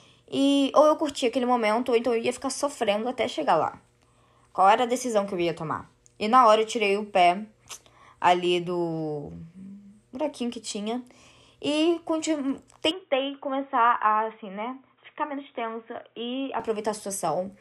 E ou eu curtia aquele momento, ou então eu ia ficar sofrendo até chegar lá. Qual era a decisão que eu ia tomar? E na hora eu tirei o pé ali do buraquinho que tinha. E tentei começar a, assim, né? Ficar menos tensa e aproveitar a situação.